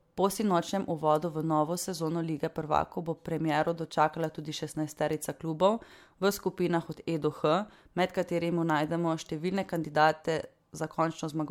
Po sinočnjem uvodu v novo sezono lige prvakov bo premiero dočakala tudi šestnajsterica klubov v skupinah od E do H, med katerimi najdemo številne kandidate za končno